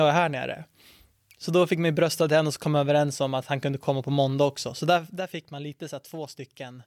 jag är här nere. Så då fick man brösta till henne och så kom överens om att han kunde komma på måndag också. Så där, där fick man lite så här två stycken